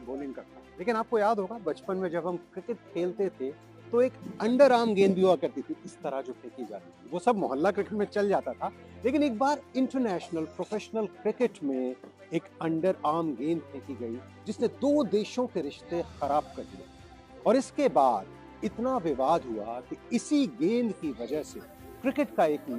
bowling करता है लेकिन आपको याद होगा बचपन में जब हम क्रिकेट खेलते थे तो एक अंडर आर्म गेंद भी हुआ करती थी इस तरह जो फेंकी जाती थी वो सब मोहल्ला क्रिकेट में चल जाता था लेकिन एक बार इंटरनेशनल प्रोफेशनल क्रिकेट में एक अंडर आर्म गेंद फेंकी गई जिसने दो देशों के रिश्ते खराब कर दिए और इसके बाद इतना विवाद हुआ कि इसी गेंद की वजह से क्रिकेट का एक